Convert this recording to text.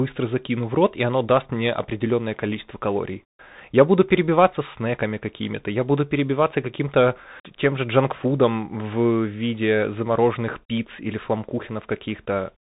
быстро закину в рот, и оно даст мне определенное количество калорий. Я буду перебиваться снеками какими-то, я буду перебиваться каким-то тем же джанкфудом в виде замороженных пиц или фламкухинов каких-то,